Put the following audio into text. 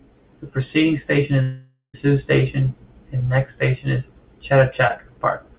The preceding station is Sue Station and next station is Chatuchak Park.